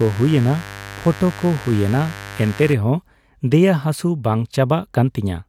ᱠᱚ ᱦᱩᱭᱮᱱᱟ ᱯᱷᱚᱴᱚ ᱠᱚ ᱦᱩᱭ.ᱮᱱᱟ ᱮᱱᱛᱮᱨᱮᱦᱚᱸ ᱫᱮᱭᱟ ᱦᱟᱥᱩ ᱵᱟᱝ ᱪᱟᱵᱟᱜ ᱠᱟᱱ ᱛᱤᱧᱟᱹ᱾